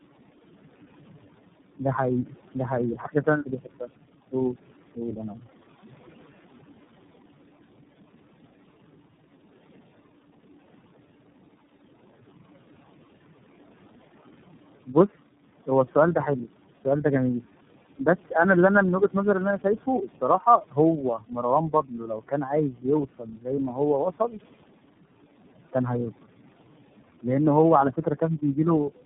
ده حقيقي ده حقيقي الحاجة فعلا اللي بيحبها قول قول يا معلم بص هو السؤال ده حلو السؤال ده جميل بس انا اللي انا من وجهة نظري اللي انا شايفه الصراحة هو مروان بابلو لو كان عايز يوصل زي ما هو وصل كان هيوصل لان هو على فكره كان بيجيله